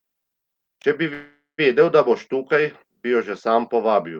Če bi vedel, da boš tukaj, bi jo že sam povabil.